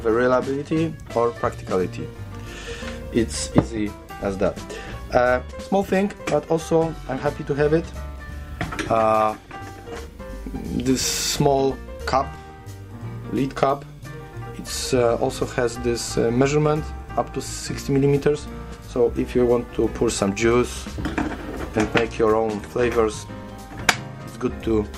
a reliability or practicality it's easy as that uh, small thing but also I'm happy to have it uh, this small cup lid cup. It uh, also has this uh, measurement up to 60 millimeters. So if you want to pour some juice and make your own flavors, it's good to